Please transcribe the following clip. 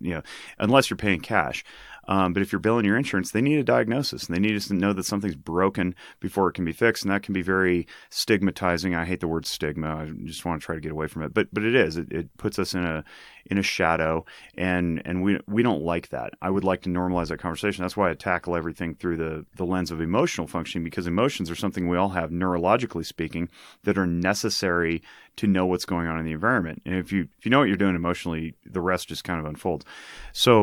you know, unless you're paying cash. Um, but if you're billing your insurance, they need a diagnosis and they need us to know that something's broken before it can be fixed. And that can be very stigmatizing. I hate the word stigma. I just want to try to get away from it. But but it is. It, it puts us in a in a shadow, and and we we don't like that. I would like to normalize that conversation. That's why I tackle everything through the the lens of emotional functioning because emotions are something we all have neurologically speaking that are necessary to know what's going on in the environment. And if you if you know what you're doing emotionally, the rest just kind of unfolds. So